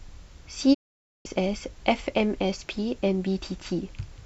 C S F M S P and B T T